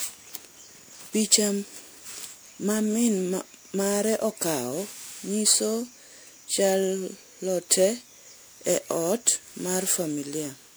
Picha, ma min mare okawo, nyiso Charlotte e ot mar familia.